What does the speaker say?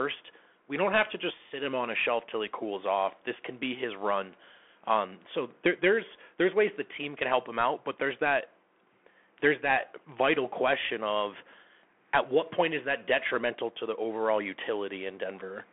first. We don't have to just sit him on a shelf till he cools off. This can be his run. Um, so there, there's there's ways the team can help him out, but there's that there's that vital question of at what point is that detrimental to the overall utility in Denver,